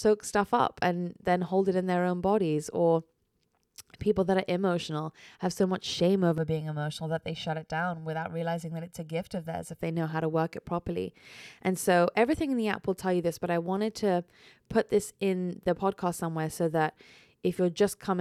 soak stuff up and then hold it in their own bodies or people that are emotional have so much shame over being emotional that they shut it down without realizing that it's a gift of theirs if they know how to work it properly. And so everything in the app will tell you this, but I wanted to put this in the podcast somewhere so that if you're just coming